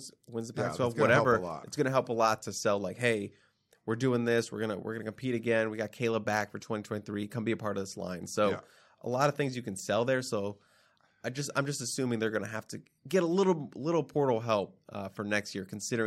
wins the Pac-12, yeah, whatever, it's going to help a lot to sell like, hey, we're doing this, we're gonna we're gonna compete again. We got Caleb back for 2023. Come be a part of this line. So yeah. a lot of things you can sell there. So I just I'm just assuming they're going to have to get a little little portal help uh, for next year, considering